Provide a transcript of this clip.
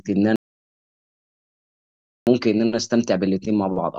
ان ممكن ان انا استمتع بالاثنين مع بعض